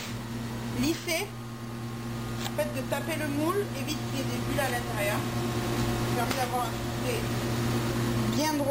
Lissez. fait de taper le moule évite qu'il y ait des bulles à l'intérieur. Ça permet d'avoir un soufflet bien